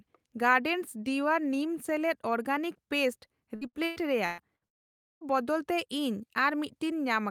gardens Dear Neem ᱥᱮᱞᱮᱫ organic pest repellent ᱨᱮᱭᱟᱜ ᱵᱚᱫᱚᱞ ᱛᱮ ᱤᱧ ᱟᱨ ᱢᱤᱴᱴᱮᱱᱤᱧ